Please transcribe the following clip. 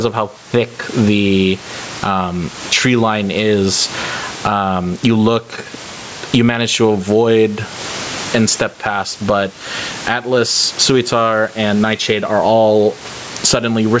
of how thick the um, tree line is, um, you look, you manage to avoid and step past, but Atlas, Suitar, and Nightshade are all suddenly